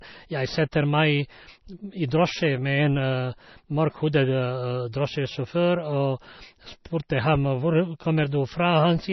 Fra